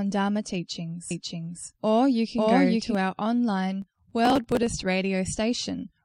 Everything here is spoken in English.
Dharma Teachings. Or you can go to our online World Buddhist Radio station